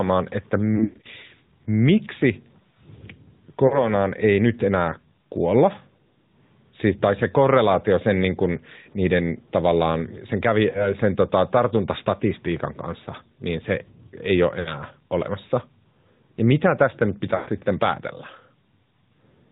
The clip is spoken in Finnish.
että m- miksi koronaan ei nyt enää kuolla – siis, tai se korrelaatio sen niin kuin, niiden tavallaan, sen, kävi, sen tota, tartuntastatistiikan kanssa, niin se ei ole enää olemassa. Ja mitä tästä nyt pitäisi sitten päätellä?